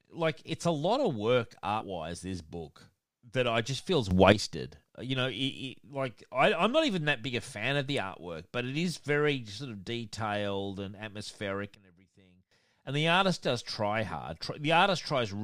like it's a lot of work art wise. This book that I just feels wasted. Uh, you know, it, it, like I, I'm not even that big a fan of the artwork, but it is very sort of detailed and atmospheric and everything. And the artist does try hard. Try, the artist tries